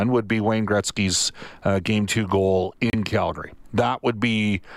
would be Wayne Gretzky's uh, game two goal in Calgary. That would be